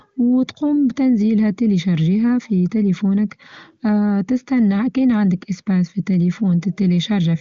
وتقوم بتنزيلها تيليشارجيها في تليفونك آآ تستناه كاين عندك سباس في تليفون تتلى شارجع